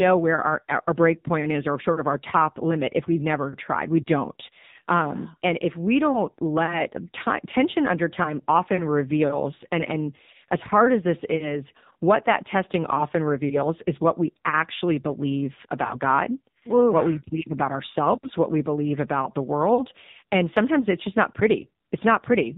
know where our our break point is or sort of our top limit if we've never tried we don't um, wow. Ah. and if we don't let t- tension under time often reveals and and as hard as this is what that testing often reveals is what we actually believe about god Oof. what we believe about ourselves, what we believe about the world. And sometimes it's just not pretty. It's not pretty